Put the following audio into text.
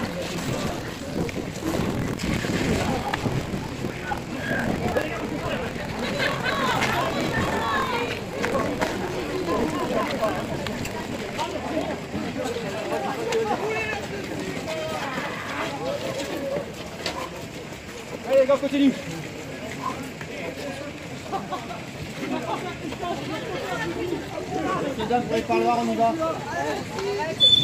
les continue madame, pour les voir,